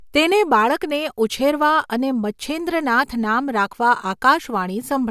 તેને બાળકને ઉછેરવા અને મચ્છેન્દ્રનાથ નામ રાખવા આકાશવાણી